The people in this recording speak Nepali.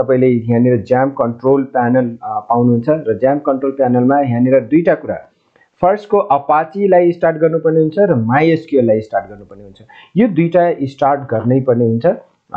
तपाईँले यहाँनिर ज्याम कन्ट्रोल प्यानल पाउनुहुन्छ र ज्याम कन्ट्रोल प्यानलमा यहाँनिर दुईवटा कुरा फर्स्टको अपाचीलाई स्टार्ट गर्नुपर्ने हुन्छ र माइएसक्युएललाई स्टार्ट गर्नुपर्ने हुन्छ यो दुईवटा स्टार्ट गर्नै पर्ने हुन्छ हुन